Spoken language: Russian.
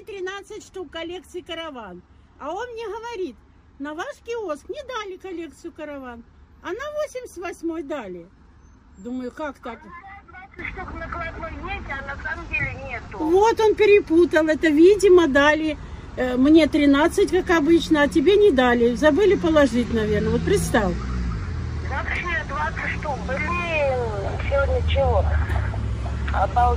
13 штук коллекции «Караван». А он мне говорит, на ваш киоск не дали коллекцию «Караван», а на 88 дали. Думаю, как так? А вот он перепутал. Это, видимо, дали э, мне 13, как обычно, а тебе не дали. Забыли положить, наверное. Вот представь. Вообще 20 штук. Блин, сегодня чего? Обалдеть.